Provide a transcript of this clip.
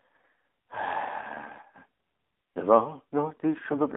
Le vent hein? tes cheveux blancs.